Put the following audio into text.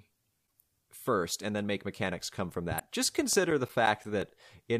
first and then make mechanics come from that, just consider the fact that in